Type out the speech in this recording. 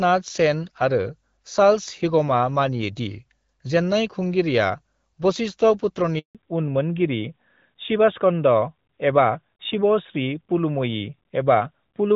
नाथ सेन आरो चार्ल्स हिगमआ मानियो दि जेन्नाय खुंगिरिया वशिष्ठपुत्रनि उनमोनगिरि शिवास्कन्द एबा शिव श्री पुलुमयी (एबा